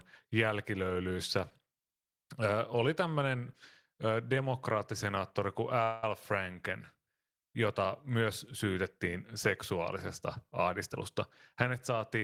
jälkilöylyissä – oli tämmöinen demokraattisenaattori kuin Al Franken, jota myös syytettiin seksuaalisesta ahdistelusta. Hänet saatiin,